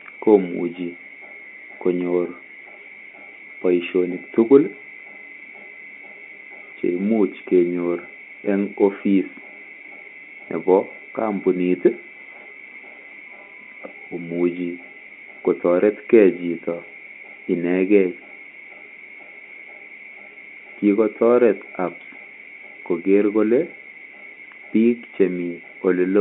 komuchi konyoor boishonik tugul cheimuch keyoor en office nebo kompuniit iih komuchi kotoret kee chito inegen, kigotoret apps kogeer kole piik chemii